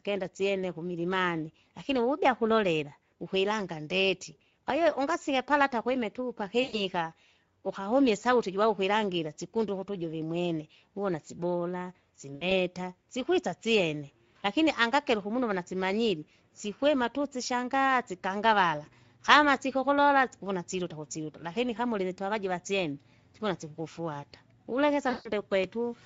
asikenda syene kumilimani, lakini ubya kulolela, ukwilanaga ndeti kwahiyo ungasika pala ata kwime tu pakinyika, ukahume isauti juvau ukwilangira sikundu ukutu juvimwene uwona sibora, simeta, sikwisa syene, lakini angakera ukumunuvu nasimanyiri, sikwima tu sishangazi kangavara, kama sikokololasi vunasiruta kusiruta lakini kama urinitavajiva syene, sivona sikukufwata, ulekesa tunde kwetu